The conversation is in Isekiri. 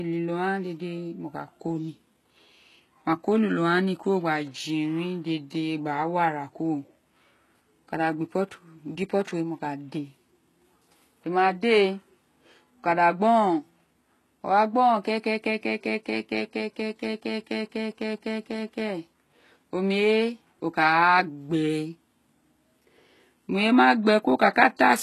elilo ghaan dede mo ka koni mo ma ko elilo ghaan ní kuro gba jirin bi dede gba wi ara kuro mo ka da guwi pottu ude pottu mo ka de mo ma de o ka da gboron o wa gboron ke ke ke ke ke ke ke ke omí we o ka gbé omí we ma gbé kuro